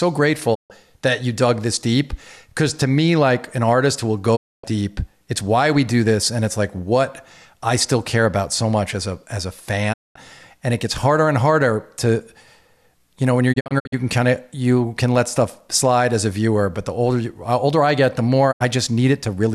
so grateful that you dug this deep because to me like an artist who will go deep it's why we do this and it's like what i still care about so much as a as a fan and it gets harder and harder to you know when you're younger you can kind of you can let stuff slide as a viewer but the older you, uh, older i get the more i just need it to really